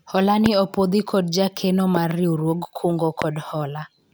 hola ni opwodhi kod jakeno mar riwruog kungo kod hola